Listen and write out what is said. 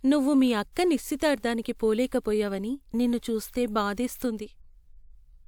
నువ్వు మీ అక్క నిశ్చితార్థానికి పోలేకపోయావని నిన్ను చూస్తే బాధేస్తుంది.